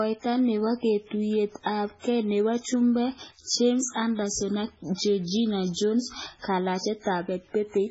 nepo katuiyet ap gei nepo chumbeek:Jamel Anderson ak Gergina Jones kolakchigei peteinik